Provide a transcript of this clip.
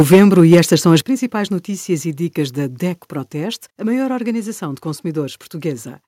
novembro, e estas são as principais notícias e dicas da DECO Proteste, a maior organização de consumidores portuguesa.